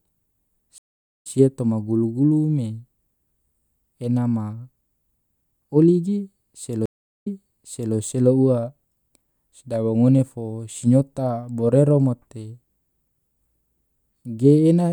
mansia toma gulu-gulu me ena ma oli ge selo-selo ua sedaba ngone fo sinyota borero mote ge ena